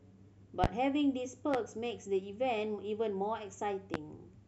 but having these perks makes the event even more exciting